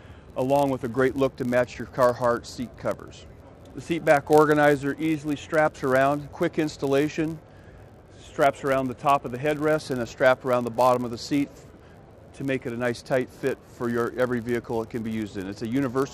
along with a great look to match your Carhartt seat covers. The seat back organizer easily straps around, quick installation, straps around the top of the headrest and a strap around the bottom of the seat to make it a nice tight fit for your every vehicle it can be used in. It's a universal